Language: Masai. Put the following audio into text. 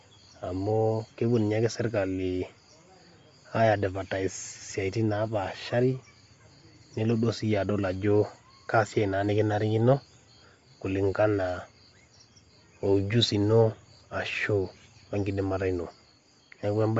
amuu kepuo ninyeake  serkali aiadvatais isiaitin napaashari niloduo siyie adol ajoo kaasiai naa nikinarikino kulingana oujusi ino ashuu oenkidimata ino. Neaku embaye